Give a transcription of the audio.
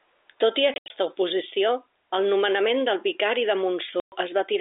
Tot i aquesta oposició el nomenament del vicari de Montsó es va